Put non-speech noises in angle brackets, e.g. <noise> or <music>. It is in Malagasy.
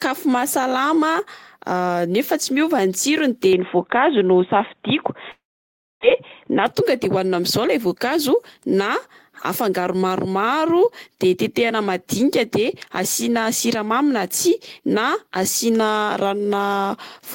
mahasalama <hesitation> nefa tsy miova ny tsirony de ny voankazo no safidiako na tonga de oanina amin'izao ilay voankazo na afangaro maromaro de teteana madinika de asiana siramamy na tsia na asiana ranona